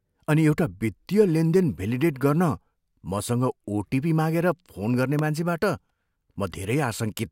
अनि एउटा वित्तीय लेनदेन भेलिडेट गर्न मसँग ओटिपी मागेर फोन गर्ने मान्छेबाट म धेरै आशङ्कित